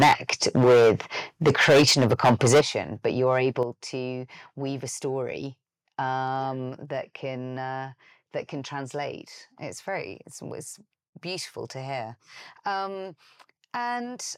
connect with the creation of a composition, but you're able to weave a story um, that can uh, that can translate. It's very it's, it's beautiful to hear, um, and